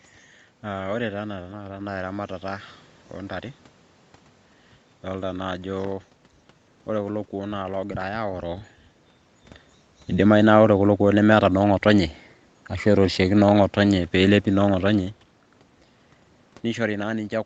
Ah ore taa ena tanakata naa eramatata ontare, adolta na ajo ore kulo kuon na logirai aoroo, idimayu na ore kulo kuon na meeta noong'otonye, ashu etorishieki noong'otonye pelepi noong'otonye. Nishori naa ninche